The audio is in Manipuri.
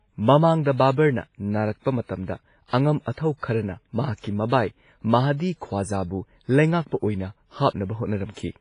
ꯃꯃꯥꯡꯗ ꯕꯥꯕꯔꯅ ꯅꯥꯔꯛꯄ ꯃꯇꯝꯗ, ꯑꯉꯝ ꯑꯊꯧ ꯈꯔꯅ ꯃꯍꯥꯛꯀꯤ ꯃꯕꯥꯏ ꯃꯥꯍꯗꯤ ꯈ꯭ꯋꯥꯖꯥꯕꯨ ꯂꯩꯉꯥꯥꯛꯄ ꯑꯣꯏꯅ ꯍꯥꯞꯅꯕ ꯍꯣꯠꯅꯔꯝꯈꯤ꯫